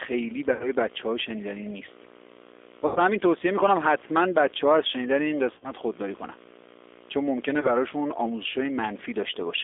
خیلی برای بچه های شنیدنی نیست واسه همین توصیه میکنم حتما بچه ها از شنیدن این قسمت خودداری کنن چون ممکنه براشون آموزش های منفی داشته باشه